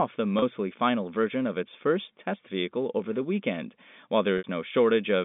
off the mostly final version of its first test vehicle over the weekend. While there is no shortage of